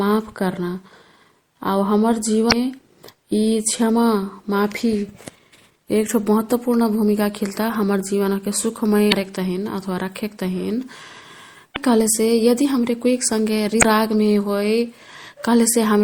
माफ कर्ना। आउ हम्मर जीवन यी क्षमा, माफी एक्ठो महत्वपूर्ण भूमिका खिल्ता। हम्मर जीवन ओह्के सुखमय धरेक तहिन अथवा रखेक तहिन। कह्लेसे यदि हाम्रे कुईक् संगे रिस, रागमे होई कह्लेसे हाम्रे